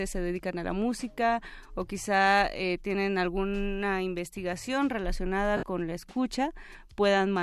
se dedican a la música o quizá eh, tienen alguna investigación relacionada con la escucha, puedan